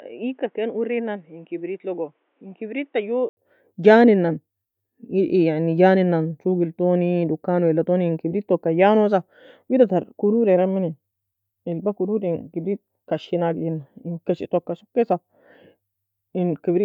iygka ken urina, in kibritlogo, in kibrita ju janinan yani janinan sogil toni, dukkaweala toni in kibritoka janosa, wida tar kududeara meni, علبة kudud in kibritin, kashin agin in kashi toka sokosa, in